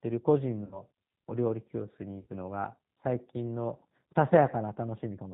てる個人のお料理教室に行くのが、最近のささやかな楽しみかも